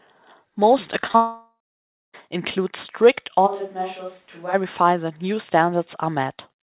Most accounting includes strict audit measures to verify that new standards are met.